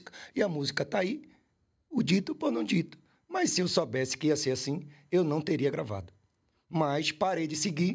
e a música tá aí, o dito por não dito. Mas se eu soubesse que ia ser assim, eu não teria gravado mas parei de seguir,